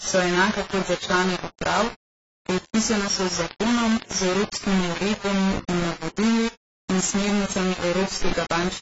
so enaka kot za člane uprav, predpisana so z zakonom, z evropskimi uredbami in navodili in smernicami evropskega